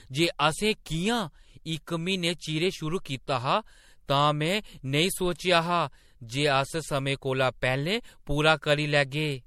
जे असें कि'यां इक म्हीना चिरें शुरू कीता हा, तां में नेईं सोचेआ हा जे अस समें कोला पैह्‌लें पूरा करी लैगे।